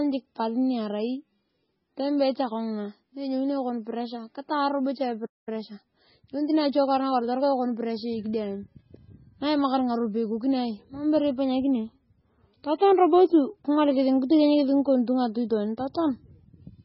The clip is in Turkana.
pass niarai itembe cha kengina ninye unio ekon pressure kitaar. na imamakar ngaropiya ikokinia mam ibore kokini loton robo tu kitokienyikis ngitinga ken nitutoni toton nyenguna makei nyenguna.